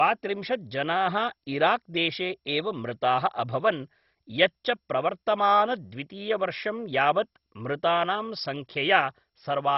द्वात्रिंशत् जनाः इराक्देशे एव मृताः अभवन्, यच्च प्रवर्तमानद्वितीयवर्षं यावत् मृतानां सङ्ख्यया